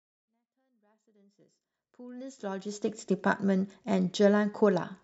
Nathan Residences Police Logistics Department and Jalan Kuala